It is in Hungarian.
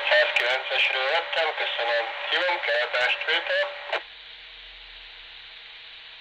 109-esről vettem, köszönöm. Kívánom, Kerbást Péter.